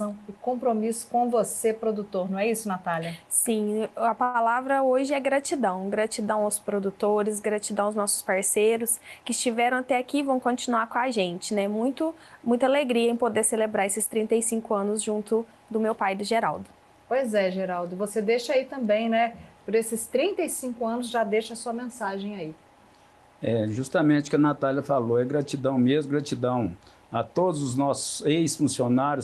e compromisso com você, produtor. Não é isso, Natália? Sim, a palavra hoje é gratidão. Gratidão aos produtores, gratidão aos nossos parceiros que estiveram até aqui e vão continuar com a gente. Né? Muito, muita alegria em poder celebrar esses 35 anos junto do meu pai, do Geraldo. Pois é, Geraldo. Você deixa aí também, né? Por esses 35 anos, já deixa a sua mensagem aí. É, justamente o que a Natália falou, é gratidão mesmo, gratidão a todos os nossos ex-funcionários,